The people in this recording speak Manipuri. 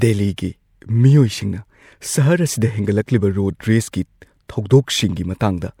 ꯗꯦꯜꯂꯤꯒꯤ ꯃꯤꯑꯣꯏꯁꯤꯡꯅ ꯁꯍꯔ ꯑꯁꯤꯗ ꯍꯦꯟꯒꯠꯂꯛꯂꯤꯕ ꯔꯣꯗ ꯔꯦꯖꯀꯤ ꯊꯧꯗꯣꯛꯁꯤꯡꯒꯤ ꯃꯇꯥꯡꯗ